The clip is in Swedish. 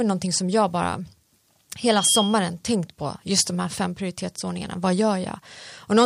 väl någonting som jag bara hela sommaren tänkt på just de här fem prioritetsordningarna, vad gör jag? Och